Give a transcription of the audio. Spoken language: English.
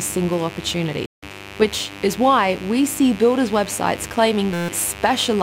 single opportunity. Which is why we see builders' websites claiming specialize